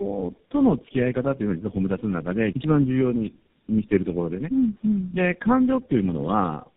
との付き合い方っていうのは実は褒め立つの中で一番重要ににしているところでね。うんうん、で、感情っていうものは、